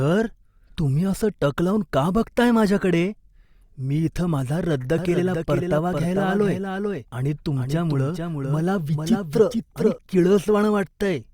Sir, तुम्ही असं टक लावून का बघताय माझ्याकडे? मी इथं माझा रद्द केलेला परतावा घ्यायला आलोय आणि तुमच्यामुळं मला विचित्र आणि किळसवाणं वाटतंय.